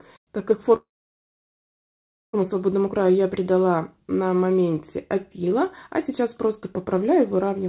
Так как форму свободному краю я придала на моменте опила, а сейчас просто поправляю, выравниваю